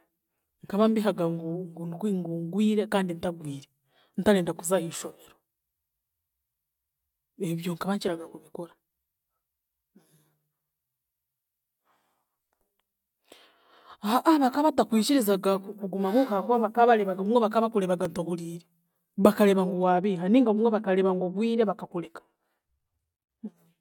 nkaba mbihaga ngu ndwire ngu- ngwire kandi ntarwire. Ntarenda kuza ahiishomero ebyo nkakiraga kubikora. baka batakwikirizaga kuguma muuka ahaakuba obumwe baka bakureebaga ntohuriire, bakareeba ngu waabiiha ninga obumwe bakareba gwogwire bakakureka.